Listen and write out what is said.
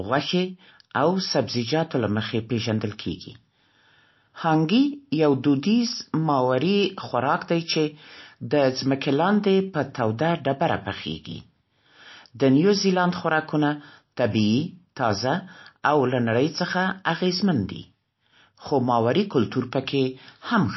غوښې او سبزیجاتو له مخې پېژندل کېږي. «هانګي» یو دودیز ماؤري خوراک دی چې د ځمکې لاندې په توده ډبره پخېږي. د نیوزیلاند خوراکونه طبیعي، تازه، او له نړۍ څخه اغېزمن دي. خو ماؤري کلتور پکې هم